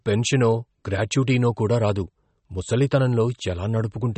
పెన్షనో, గ్రాట్యుటీనో కూడా రాదు, ముసలితనంలో ఎలా నడుపుకుంటానో